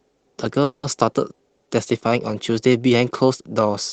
the girl started testifying on Tuesday behind closed doors